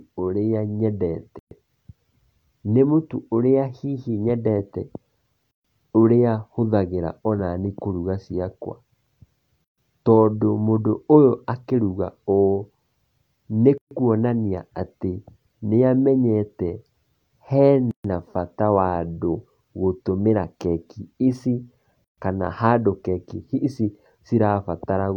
ũrĩa nyendete? nĩ mũtu ũrĩa hihi nyendete , ũrĩa hũthagĩra ona niĩ kũruga ciakwa , tondũ mũndũ ũyũ akiruga ũũ, nĩkuonania atĩ nĩ amenyete , hena bata wa andũ gũtũmĩra keki ici kana handũ keki ici cirabatara